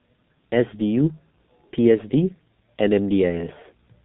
S D U P S D and M D I S